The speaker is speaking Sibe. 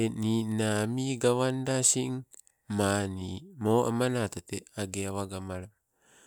eng ninna ami gawanada asi, mani moamanato te, age awa gamalama